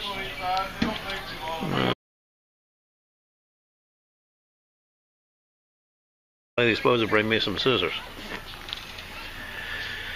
uh, lady supposed to bring me some scissors.